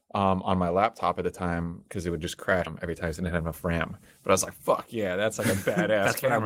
um, on my laptop at the time because it would just crash every time I didn't have enough RAM. But I was like, "Fuck yeah, that's like a badass." that's camera. what